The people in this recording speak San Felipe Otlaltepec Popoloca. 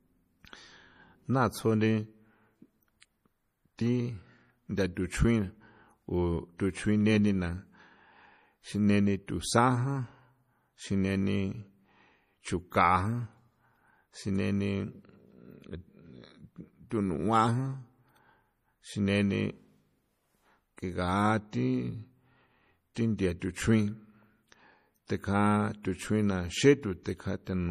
Na tsjuni thi ntha tuchuin na o tuchuin neni na si neni thunsan jan, si neni chuka jan, si neni thunua jan, si neni ke gathi thi nthia thuchuin thekjan tuchuin na xethu thekja thenua